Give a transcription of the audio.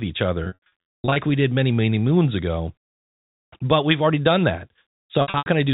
each other like we did many, many moons ago. But we've already done that. So how can I do